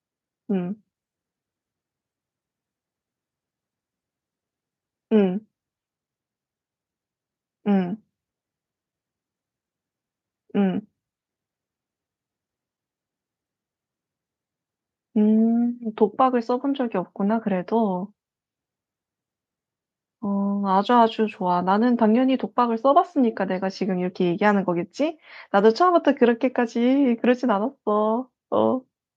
응, 응, 응, 응. 음, 독박을 써본 적이 없구나, 그래도. 어, 아주 아주 좋아. 나는 당연히 독박을 써봤으니까 내가 지금 이렇게 얘기하는 거겠지? 나도 처음부터 그렇게까지 그러진 않았어. 어,